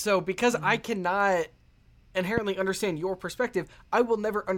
so because mm-hmm. i cannot inherently understand your perspective i will never